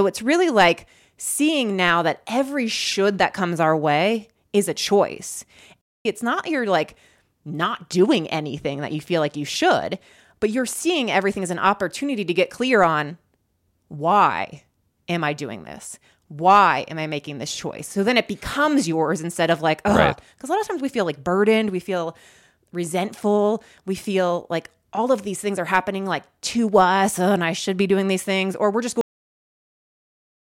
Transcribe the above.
it's really like seeing now that every should that comes our way is a choice it's not you're like not doing anything that you feel like you should but you're seeing everything as an opportunity to get clear on why am I doing this? Why am I making this choice? So then it becomes yours instead of like, oh, because right. a lot of times we feel like burdened, we feel resentful, we feel like all of these things are happening like to us oh, and I should be doing these things or we're just going